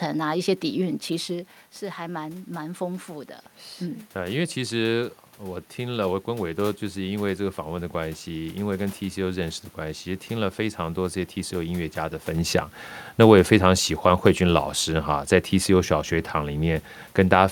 承啊，一些底蕴，其实是还蛮蛮丰富的。是呃，因为其实。我听了，我跟伟都就是因为这个访问的关系，因为跟 T C U 认识的关系，听了非常多这些 T C U 音乐家的分享。那我也非常喜欢慧君老师哈，在 T C U 小学堂里面跟大家